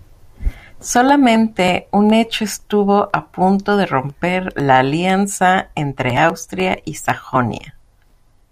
Solamente un hecho estuvo a punto de romper la alianza entre Austria y Sajonia.